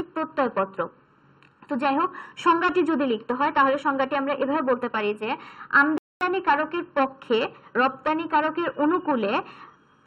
প্রত্যয়পত্র তো যাই হোক সংজ্ঞাটি যদি লিখতে হয় তাহলে সংজ্ঞাটি আমরা এভাবে বলতে পারি যে আমদানিকারকের পক্ষে রপ্তানিকারকের অনুকূলে